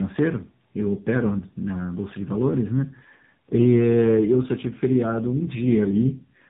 financeiro, eu opero na Bolsa de Valores, né? E eu só tive feriado um dia ali,